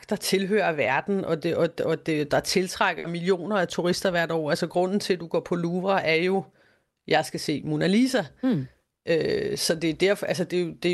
der tilhører verden, og, det, og, og det, der tiltrækker millioner af turister hvert år. Altså grunden til, at du går på Louvre, er jo, jeg skal se Mona Lisa. Mm. Øh, så det er derfor, altså, det er, jo, det er